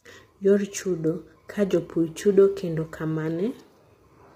yor chudo: kaa jopur chudo kendo kamane?